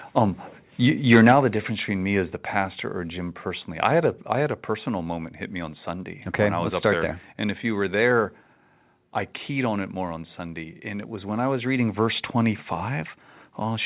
um, you're now the difference between me as the pastor or Jim personally. I had a I had a personal moment hit me on Sunday. Okay, when I was let's up start there. there. And if you were there, I keyed on it more on Sunday, and it was when I was reading verse 25. Oh